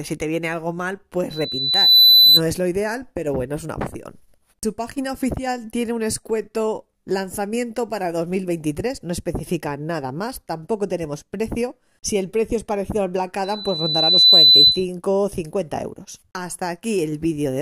si te viene algo mal, pues repintar. No es lo ideal, pero bueno, es una opción. Su página oficial tiene un escueto lanzamiento para 2023, no especifica nada más, tampoco tenemos precio. Si el precio es parecido al Black Adam, pues rondará los 45 o 50 euros. Hasta aquí el vídeo de